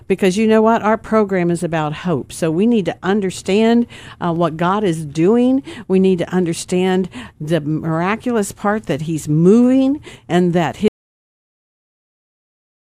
because you know what? Our program is about hope. So we need to understand uh, what God is doing, we need to understand the miraculous part that He's moving and that His that